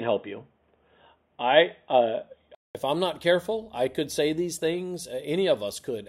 help you. I, uh, if I'm not careful, I could say these things. Uh, any of us could